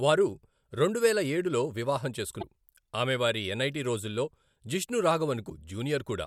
వారు రెండువేల ఏడులో వివాహం చేసుకున్నారు, ఆమె వారి ఎన్ఐటి రోజుల్లో జిష్ణు రాఘవన్కు జూనియర్ కూడా.